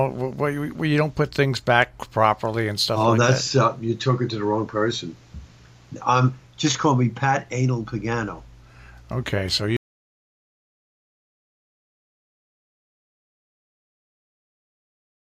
know. Well, you, don't put things back properly and stuff oh, like that's, Uh, you took it to the wrong person. I'm um, just call me Pat Anal Pagano. Okay, so you incredible.